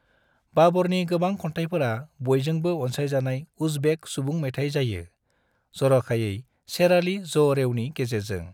बाबरनि गोबां खन्थायफोरा बयजोंबो अनसायजानाय उज़्बेक सुबुं मेथाइ जायो, जरखायै शेराली जो'रेवनि गेजेरजों ।